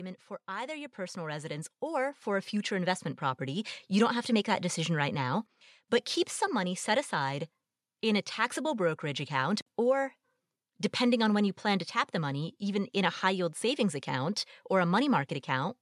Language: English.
payment for either your personal residence or for a future investment property. You don't have to make that decision right now, but keep some money set aside in a taxable brokerage account or depending on when you plan to tap the money, even in a high yield savings account or a money market account